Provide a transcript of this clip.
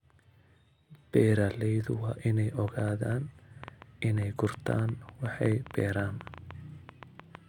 Beeraleydu waa inay ogaadaan inay gurtaan waxay beeraan.